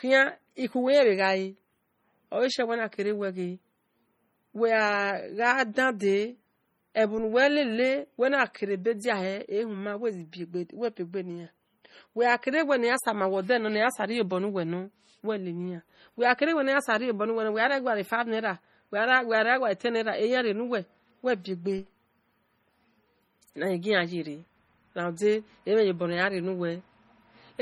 Khian ikhu wel yanghi ghale olesh wel nakere wel nia ghe wel a gha dan de ebho nuwe lele wel nu kere be diahe webiegbehian wel gha kere wel ne nan sa riyobor nor wel lenina wegha kere nayan saber riyobor wegha gha guali lo naira wel ghare gha guali lo naira eyansabor rienywel wel bieghe nahagiayere rade emhen yobor nayarieruwel